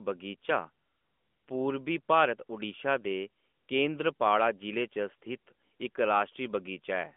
बगीचा पूरबी भारत ओड़िशा दे केंद्रपाड़ा जिले च स्थित इक राश्ट्री बगीचा ऐ।